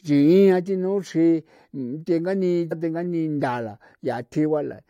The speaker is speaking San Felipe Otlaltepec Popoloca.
tii tino tchrjii nthengani thengani nthaa la yaa tji ba la